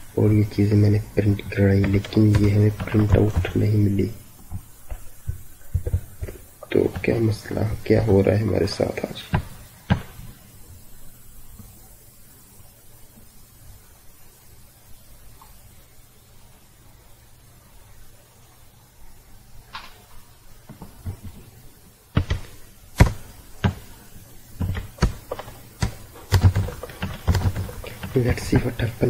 और ये चीज़ें मैंने प्रिंट कराई लेकिन ये हमें प्रिंट आउट नहीं मिली तो क्या मसला क्या हो रहा है हमारे साथ आज let's see what happen